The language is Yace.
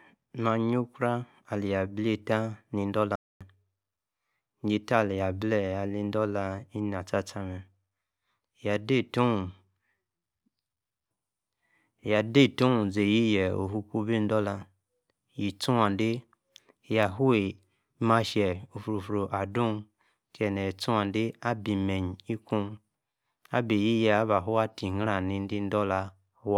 maa-ayiekro, aliey, abli-yataa, ni-dula-mee yataa, aliey ablee ali-dula, ina tiata mee yaa, de-etoh, yaa de-etoh zia-eyiiyee, oo-whu kuu-bi-idola, yiee, tuwa-ade, yaa whoo mashie ufrufru, ado adu, chie, nieyi itwoa ade, nieye aba- meyi-ikuun, aba-eyihee abaa whoo, atiyrion, nede-idula,